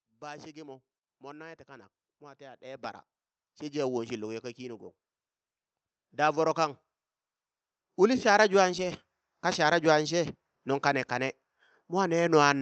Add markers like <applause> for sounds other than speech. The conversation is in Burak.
ba sheke mo mon nanghe ti kanak, mwa teya ɗe bara shejeya won shi luk ye kaki nu gong, da vorokang uli <noise> shara jwan she ka shara jwanshe nun kanikane mwa ne nungha